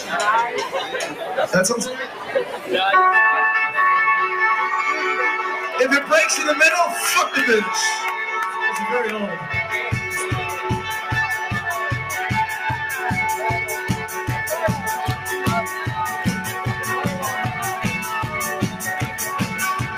That sounds... If it breaks in the middle, fuck the bitch.